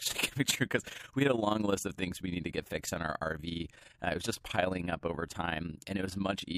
actually coming true because we had a long list of things we need to get fixed on our RV. Uh, it was just piling up over time, and it was much